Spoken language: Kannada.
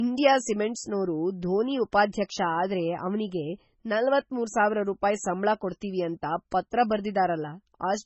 ಇಂಡಿಯಾ ಸಿಮೆಂಟ್ಸ್‌ನೋರು ಧೋನಿ ಉಪಾಧ್ಯಕ್ಷ ಆದ್ರೆ ‌ಅವ್ನಿಗೆ ೪೩,೦೦೦ ರೂಪಾಯ್ ಸಂಬ್ಳ ಕೊಡ್ತೀವಿ ಅಂತ ಪತ್ರ ಬರ್ದಿದಾರಲ,